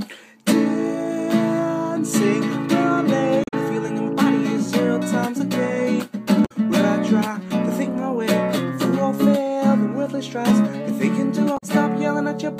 and sing ballet. Feeling my body is zero times a day. When I try to think my way through all fail and worthless tries, you're thinking too hard, stop yelling at your